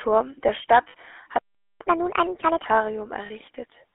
der Stadt hat man nun ein Planetarium errichtet.